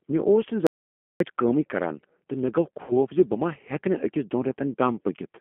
مےٚ اوس نہٕ زنٛگہ علاج کٲمٕے کران، تہٕ مےٚ گو خوف زِ بہٕ ما ہیکہٕ نہٕ أکسِ دۄن ریتن تام پٔکتھ